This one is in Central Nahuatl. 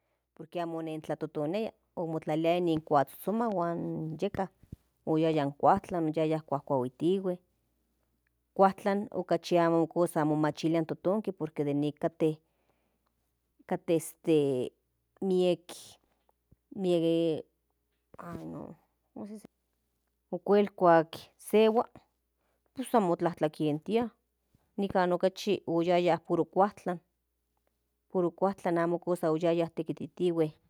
por que amo kosa ototoniaia otlliaya ni kuazhozhoma huan yeka oyaya in kuajtlan oyaya kuajkuahuitihue in cuaktlan okchi amo kosa machilia in totonki por que kate miek meik como se dice okual kuak sehua san mo tlatlantenkia nikan okachi oyaya puro kuajtlan amo kosa oyaya tekititihue